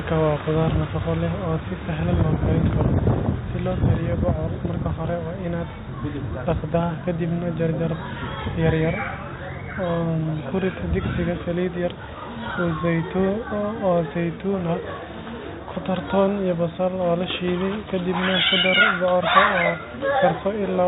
waa khudaar nafaqo leh oo si sahlan loo karin karo. Si loo kariyo bocor, marka hore waa inaad dhaqdaa, kadibna jarjar jarjar yar yar. Ku rid digsiga saliid yar oo saytuun ah, ku dar toon iyo basal la shiiday, kadibna ku dar bocorka oo karso illaa